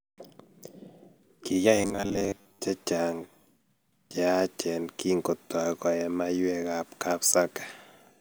Kiyai ngalek chechang cheyachen kingotoy koee manywek kab Sake